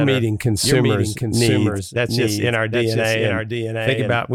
center, you're meeting consumers' needs. That's just in our DNA. And